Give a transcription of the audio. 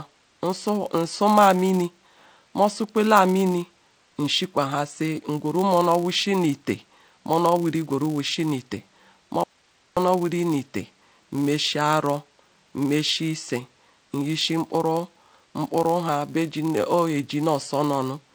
nsuma mimi mosuzukwela mimi nshrekwa hasi ngwuru monor wiri wusi nu itia mo ironor wiri nu itea nmesia mgburo oop ji no sona